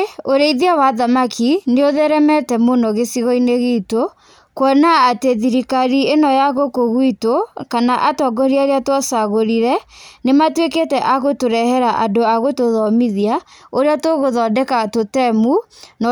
ũrĩithia wa thamaki nĩ ũtheremete mũno gĩcigo-inĩ giitũ, kuona atĩ thirikari ĩno ya gũkũ gwitũ, kana atongoria arĩa twacagũrire, nĩ matuĩkĩte a gũtũrehera andũ a gũtũthomithia, ũrĩa tũgũthondeka tũtemu, na